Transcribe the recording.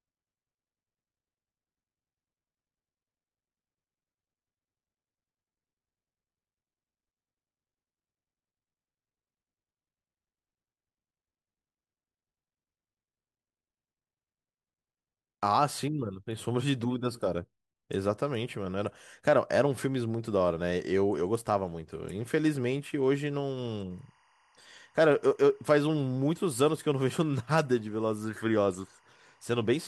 Ah, sim, mano, sem sombra de dúvidas, cara. Exatamente, mano. Era, cara, eram filmes muito da hora, né? Eu, eu gostava muito. Infelizmente, hoje não. Cara, eu, eu- faz um, muitos anos que eu não vejo nada de Velozes e Furiosos. Sendo bem